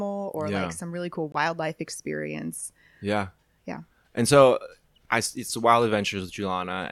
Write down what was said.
animal or yeah. like some really cool wildlife experience. Yeah. Yeah. And so I, it's Wild Adventures with Julana,